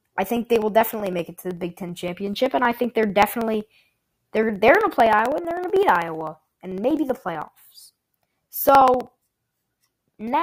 I think they will definitely make it to the Big Ten championship, and I think they're definitely they're they're gonna play Iowa and they're gonna beat Iowa and maybe the playoffs. So